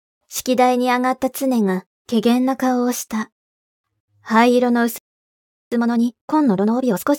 式台に上がった常が怪げな顔をした灰色の薄物に紺の炉の帯を少